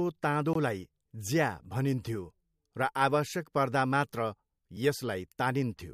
ताँदोलाई ज्या भनिन्थ्यो र आवश्यक पर्दा मात्र यसलाई तानिन्थ्यो।